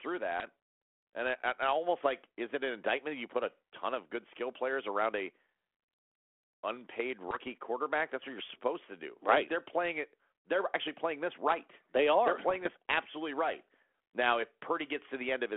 through that, and I, I, almost like is it an indictment you put a ton of good skill players around a unpaid rookie quarterback? That's what you're supposed to do, right? they're playing it. They're actually playing this right. They are. They're playing this absolutely right. Now, if Purdy gets to the end of